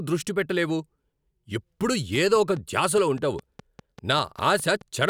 దృష్టి పెట్టలేవు? ఎప్పుడూ ఏదో ఒక ధ్యాసలో ఉంటావు. నా ఆశ